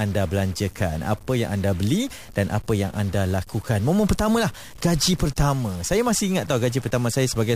anda belanjakan, apa yang anda beli dan apa yang anda lakukan. Momen pertama lah gaji pertama. Saya masih ingat tau gaji pertama saya sebagai